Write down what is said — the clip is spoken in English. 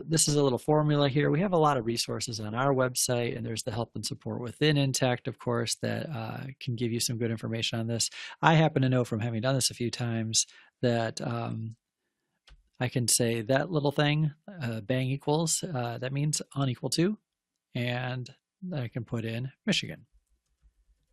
this is a little formula here. We have a lot of resources on our website, and there's the help and support within Intacct, of course, that uh, can give you some good information on this. I happen to know from having done this a few times that um, I can say that little thing, uh, bang equals, uh, that means unequal to, and I can put in Michigan.